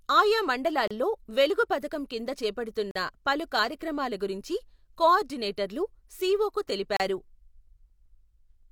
ఆయా మండలాల్లో వెలుగు పథకం కింద చేపడుతున్న పలు కార్యక్రమాల గురించి, కోఆర్డినేటర్లు, సీ.ఓ.కు తెలిపారు.